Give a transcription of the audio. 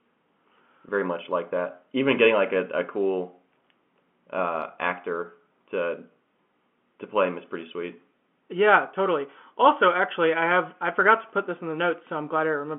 very much like that. Even getting like a, a cool uh, actor to to play him is pretty sweet. Yeah, totally. Also, actually, I have I forgot to put this in the notes, so I'm glad I remembered.